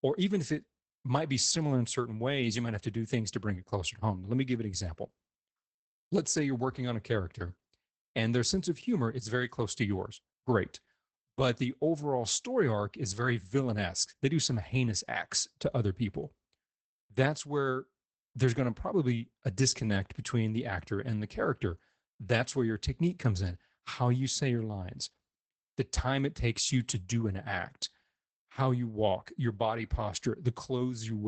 or even if it might be similar in certain ways. You might have to do things to bring it closer to home. Let me give an example. Let's say you're working on a character and their sense of humor is very close to yours. Great. But the overall story arc is very villainesque. They do some heinous acts to other people. That's where there's going to probably be a disconnect between the actor and the character. That's where your technique comes in, how you say your lines, the time it takes you to do an act how you walk, your body posture, the clothes you